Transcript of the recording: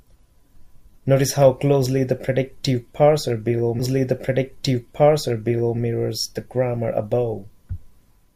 Notice how closely the predictive parser below mirrors the grammar above.